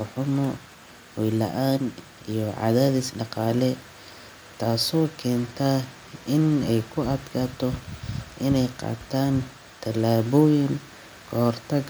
qomu u ilaan iyo aadadis na kale ta soo kinta in ee kuadga to in ee qaatan talaabuuyin qortaga